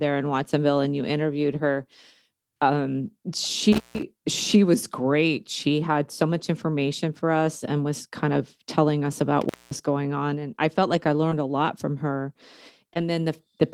there in Watsonville and you interviewed her. Um, she she was great. She had so much information for us and was kind of telling us about going on. And I felt like I learned a lot from her. And then the the